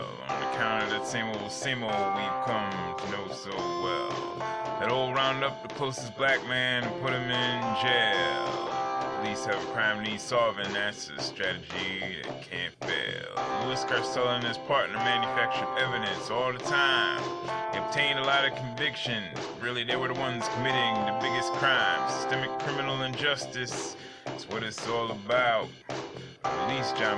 on account of that same old, same old we've come to know so well. That old round up the closest black man and put him in jail. Police have a crime needs solving, that's a strategy that can't fail. Louis Scarcella and his partner manufactured evidence all the time. They obtained a lot of convictions. Really, they were the ones committing the biggest crimes. Systemic criminal injustice is what it's all about. At least John